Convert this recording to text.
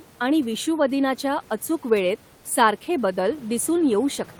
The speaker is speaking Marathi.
आणि विषुवदिनाच्या अचूक वेळेत सारखे बदल दिसून येऊ